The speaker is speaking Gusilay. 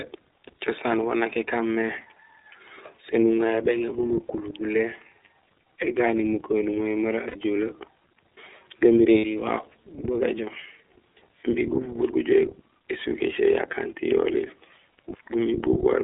cosaan wan nak ékaan mé; sén nuŋayo béŋa bu gakulu gulé; éganil mukanineey mara ajoolee, gamirénil waaf bu gajoom imbi gupupuur gujoow ésuk écé ya kant yoliil gumi bu gawaar